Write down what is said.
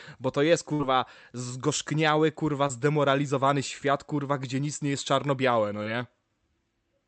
bo to jest kurwa zgorzkniały, kurwa zdemoralizowany świat, kurwa, gdzie nic nie jest czarno-białe, no nie?